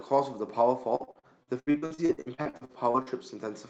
cause of the power fault the frequency and impact of power trips intensified